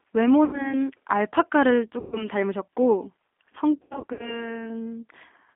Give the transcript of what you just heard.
외모는 알파카를 조금 닮으셨고, 성격은